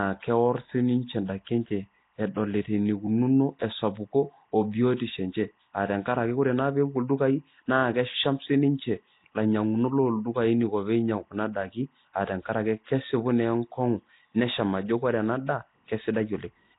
kewor sininche ndaki enye eyiolo enikunono sapuko obiotisho enche aa tenkaraki ore naa pebulu na kesham sininche lainyangak looldukai a tenkaraki kesieku naa enkongu nesham ajo ore ena daa kesidai oleng,